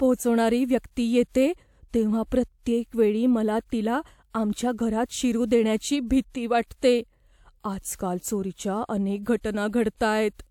पोहोचवणारी व्यक्ती येते, तेव्हा प्रत्येक वेळी मला तिला आमच्या घरात शिरू देण्याची भीती वाटते. आजकाल चोरीच्या अनेक घटना घडताहेत.